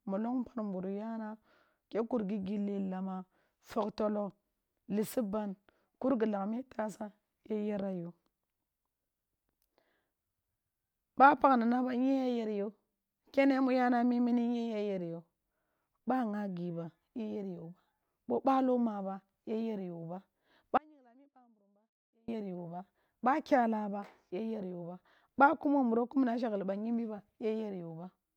mollong par muro yana, kya kur gi gille lama gog tollo, tisi ban, kur gi lagh mi tasa, ya year yo. Ba pakh na na b anni yen yay er yo kere mu yanami mini ni yen yay er y oba gha gib a iyer y oba, bo balo maba, yay er y oba, ba yer y oba, ba kya la aba, yay er y oba, ba kumo muro ki wuni ashagh ba yimbi ba.